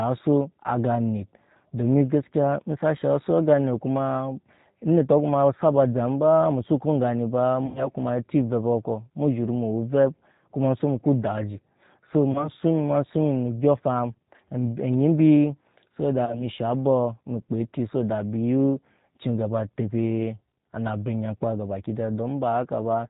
asu aga anuit domin gaskiya emu sa han asu aga aniy kuma onitɔ sa ba jamu ba emusu k engaa ni ba emu kuma eti evep evep ko emu zhuru awe ovɛp kuma enɔɔk emu ku dak uji so ema suŋ emi ema suŋ emi na afaŋ onyi embi so da emi shaŋ abɔk embi kpaa eti na ya ocin gaba otepe naabe nyamkpa gabakida domin emba haka.